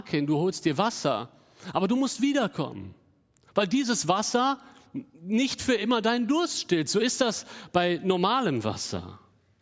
hin, du holst dir Wasser, aber du musst wiederkommen, weil dieses Wasser nicht für immer deinen Durst stillt. So ist das bei normalem Wasser.